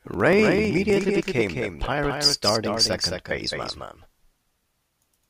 Ray immediately became the Pirates' starting second baseman.